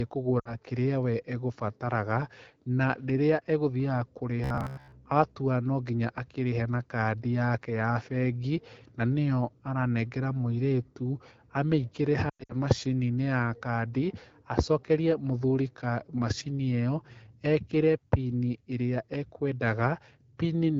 kĩrĩa we egũbataraga, na rĩrĩa egũthiaga agũra na atua gũtũmĩra kũrĩha na kandi yake ya bengi, na nĩyo aranengera mũirĩtu, amĩkĩre harĩa macini-inĩ kandi, acokerie mũthuri kamacini ĩyo ekĩre PIN ĩrĩa ekwendaga, PIN